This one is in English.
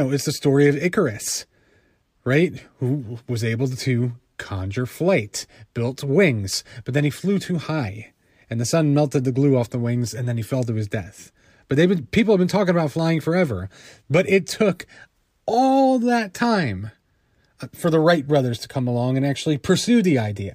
know, it's the story of Icarus, right? Who was able to conjure flight, built wings, but then he flew too high, and the sun melted the glue off the wings, and then he fell to his death. But they've been, people have been talking about flying forever, but it took all that time uh, for the Wright brothers to come along and actually pursue the idea.